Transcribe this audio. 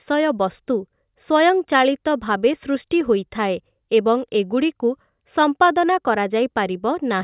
ବିଷୟବସ୍ତୁ ସ୍ୱୟଂଚାଳିତ ଭାବେ ସୃଷ୍ଟି ହୋଇଥାଏ, ଏବଂ ଏଗୁଡ଼ିକୁ ସମ୍ପାଦନା କରାଯାଇପାରିବ